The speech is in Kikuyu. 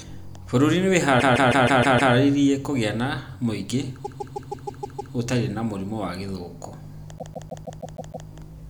Bũrũri wĩharĩirie kũgĩa na mũingĩ ũtarĩ na mũrimũ wa gĩthũkũ